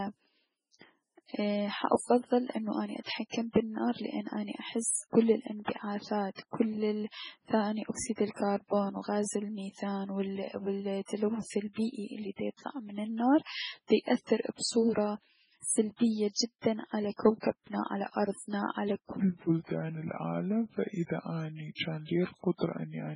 حأفضل انو انو اني اتحكم بالنار لأن اني احس كل الأنبعاثات، كل ثاني اكسيد الكربون و غاز الميثان و و ال ال تلوث البيئي الي د يطلع من النار ديأثر بصورة سلبية جدا على كوكبنا على ارضنا على كل بلدان العالم اذا اني جان ليا القدرة اني